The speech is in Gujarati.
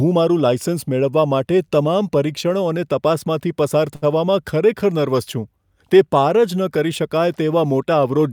હું મારું લાઇસન્સ મેળવવા માટે તમામ પરીક્ષણો અને તપાસમાંથી પસાર થવામાં ખરેખર નર્વસ છું. તે પાર જ ન કરી શકાય તેવા મોટા અવરોધ